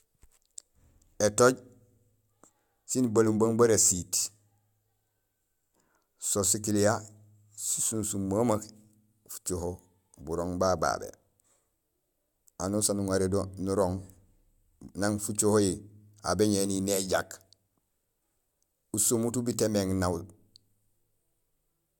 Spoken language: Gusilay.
étooj, sin balumbung bara siit so sikiliya si sumsuum memeek fucoho burooŋ ba babé. Anusaan uŋaré do nurooŋ nang fucohohi, aw bénoow énini éjak, usomut ubiit émééŋ naw.